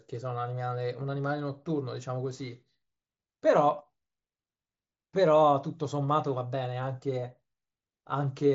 perché sono un animale, un animale notturno, diciamo così. Però, però tutto sommato va bene anche, anche